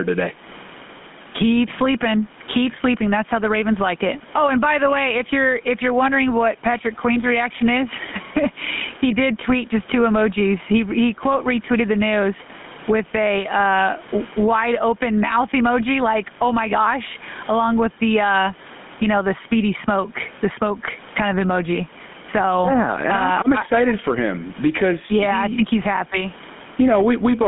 today. Keep sleeping keep sleeping. That's how the Ravens like it. Oh, and by the way, if you're if you're wondering what Patrick Queen's reaction is, he did tweet just two emojis. He he quote retweeted the news with a uh, wide open mouth emoji, like "Oh my gosh," along with the uh, you know the speedy smoke, the smoke kind of emoji. So yeah, uh, I'm excited I, for him because yeah, he, I think he's happy. You know, we we